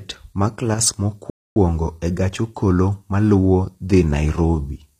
ma klas mokwongo e gach okolo maluwo dhi Nairobi